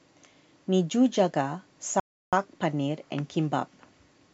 Nikujaga Saag Paneer and Kimbap